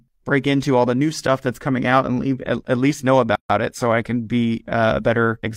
break into all the new stuff that's coming out and leave, at, at, least know about it so I can be uh, a uh, better